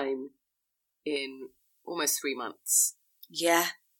time in almost three months. Yeah,